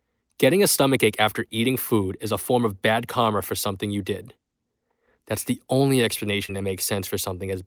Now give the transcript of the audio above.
Getting a stomachache after eating food is a form of bad karma for something you did. That's the only explanation that makes sense for something as